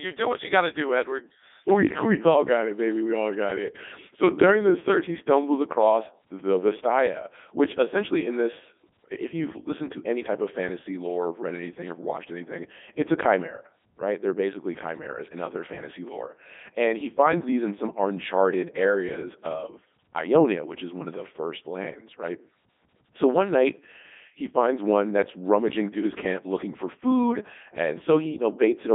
you do what you got to do, Edward. We we all got it, baby. We all got it. So during this search, he stumbles across the Vestia, which essentially in this, if you've listened to any type of fantasy lore, read anything, or watched anything, it's a chimera right? They're basically chimeras in other fantasy lore. And he finds these in some uncharted areas of Ionia, which is one of the first lands, right? So one night, he finds one that's rummaging through his camp looking for food, and so he you know baits it